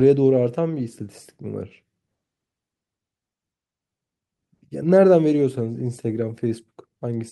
doğru artan bir istatistik mi var? Ya nereden veriyorsanız Instagram, Facebook hangisi?